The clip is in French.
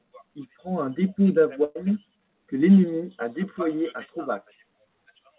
il prend un dépôt d’avoine que l’ennemi a déployé à Traubach.